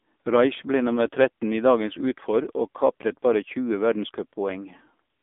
Raich ble nummer 13 i dagens utfor, og kapret bare 20 verdenscuppoeng.